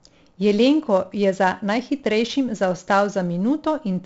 Jelenko je za najhitrejšim zaostal za minuto in